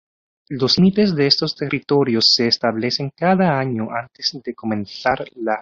Los límites de estos territorios se establecen cada año antes de comenzar la